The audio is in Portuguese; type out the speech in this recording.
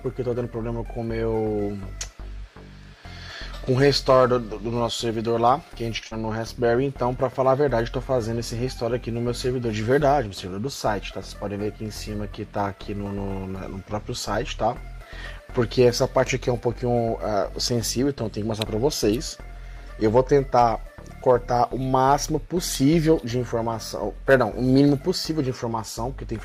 porque eu tô dando problema com o meu com o restore do, do, nosso servidor lá, que a gente criou no Raspberry. Então, para falar a verdade, estou fazendo esse restore aqui no meu servidor de verdade, no servidor do site, tá? Vocês podem ver aqui em cima que tá aqui no, no, no próprio site, tá? Porque essa parte aqui é um pouquinho uh, sensível, então eu tenho que mostrar para vocês. Eu vou tentar cortar o máximo possível de informação, perdão, o mínimo possível de informação, porque tem